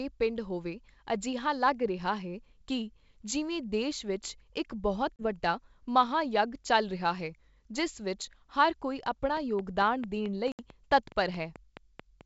ਪਿੰਡ ਹੋਵੇ, ਅਜਿਹਾ ਲੱਗ ਰਿਹਾ ਹੈ ਕਿ ਜਿਵੇਂ ਦੇਸ਼ ਵਿੱਚ ਇੱਕ ਬਹੁਤ ਵੱਡਾ ਮਹਾਂ ਯੱਗ ਚੱਲ ਰਿਹਾ ਹੈ, ਜਿਸ ਵਿੱਚ ਹਰ ਕੋਈ ਆਪਣਾ ਯੋਗਦਾਨ ਦੇਣ ਲਈ ਤਤਪਰ ਹੈ।